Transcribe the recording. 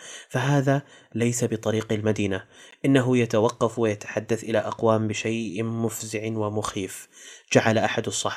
فهذا ليس بطريق المدينة إنه يتوقف ويتحدث إلى أقوام بشيء مفزع ومخيف جعل أحد الصحابة